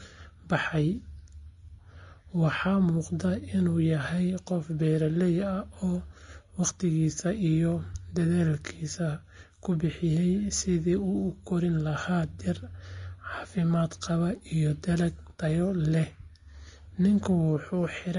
baxay, waxaa muqda in u yaho beera ley waqtigisa idhelkisa kubixiye sitha u ukorin laha dir cafimaad qawa iyo dalag tayo leh, ninku wuxuu xiran